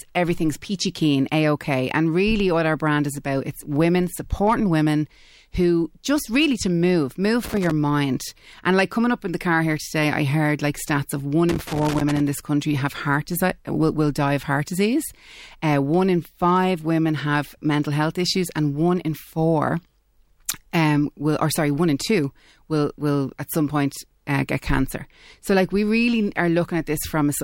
everything's peachy keen, a okay. And really, what our brand is about it's women supporting women who just really to move, move for your mind. And like coming up in the car here today, I heard like stats of one in four women in this country have heart disease, will, will die of heart disease. Uh, one in five women have mental health issues, and one in four. Um, will or sorry, one in two will will at some point uh, get cancer. So like we really are looking at this from a,